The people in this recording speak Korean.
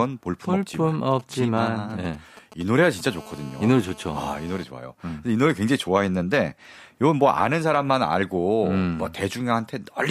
건 볼품, 볼품 없지만, 없지만. 예. 네. 이 노래가 진짜 좋거든요. 이 노래 좋죠. 아, 이 노래 좋아요. 음. 이 노래 굉장히 좋아했는데 이건 뭐 아는 사람만 알고 음. 뭐 대중한테 널리